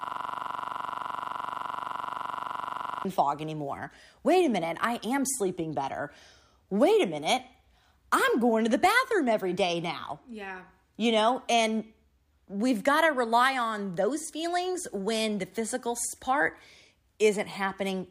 fog anymore. Wait a minute, I am sleeping better. Wait a minute, I'm going to the bathroom every day now. Yeah. You know, and we've got to rely on those feelings when the physical part isn't happening